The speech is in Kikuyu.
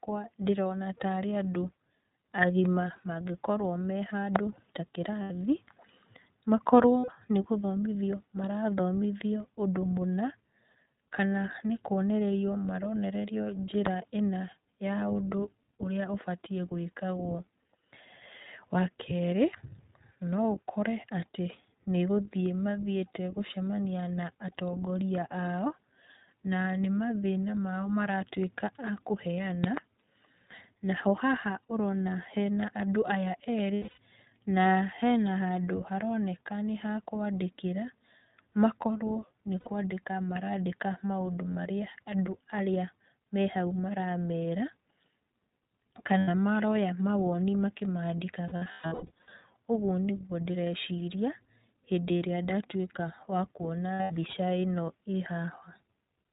ndĩrona tarĩ andũ agima mangĩkorwo me handũ ta kĩrathi. Makorwo nĩ gũthomithio marathomithio ũndũ mũna kana nĩ kuonererio maronererio njĩra ĩna ya ũndũ ũrĩa ũbatiĩ gwĩkagwo. Wa kerĩ no ũkore atĩ nĩ gũthiĩ mathiĩte gũcemania na atongoria ao, na nĩ mathĩna mao maratuĩka a kũheana. Naho haha ũrona hena andũ aya erĩ, na hena handũ haroneka nĩ ha kũandĩkĩra, makorwo nĩ kũandĩka marandĩka maũndũ marĩa andũ arĩa me hau maramera, kana maroya mawoni makĩmandĩkaga hau. Ũguo nĩguo ndĩreciria hĩndĩ ĩrĩa ndatuĩka wa kuona mbica ĩno ĩĩ haha.